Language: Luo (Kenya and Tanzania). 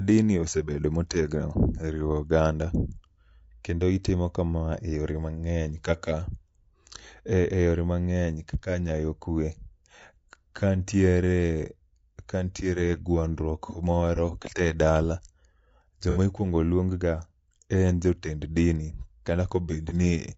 dini osebedo motegno e riwo oganda. Kendo gitimo kama e yore mang'eny kaka e yore mang'eny kaka nyayo kwe. Ka ntiere, ka ntiere gwandruok moro kata e dala, joma ikwong luong ga en jotend din. Kata kobed ni